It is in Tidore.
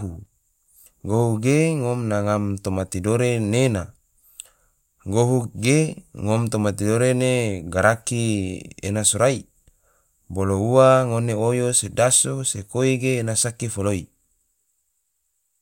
gohu ge ngom ma ngam toma tidore nena. gohu ge ngom toma tidore ne garaki ena sorai, bolo ua ngom oyo se daso se koi ge ena saki foloi